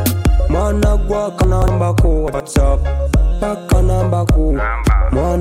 Mwana gwa kanamba ku WhatsApp Taka namba ku Mwana